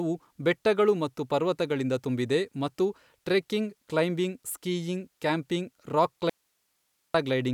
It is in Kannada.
ಬೆಟ್ಟಗಳು ಮತ್ತು ಪರ್ವತಗಳಿಂದ ತುಂಬಿದೆ ಮತ್ತು trekking, climbing, skiing, camping, rock ಪ್ಯಾರಾಗ್ಲೈಡಿಂಗ್ಗೆ